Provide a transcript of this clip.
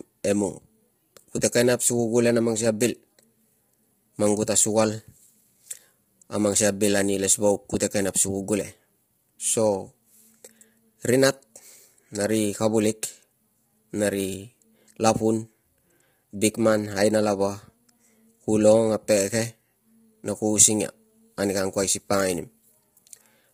emung. Kute ken nap si ku gule na mang sikei a bil man kuta sukal a mang sikei a bil ani ilesvauk, kute ken nap si ku gule so ri nat na ri kavulik na ri lapun, bikman, aina lava, ku longong a pege ke na ku using ia ani ka angkuai si ka pakangai nim.